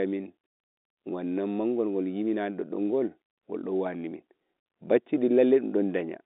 amin gongol mangol gol gimi nane ɗoddon kol ol don wannimin bacci din lallai beɗen daƴa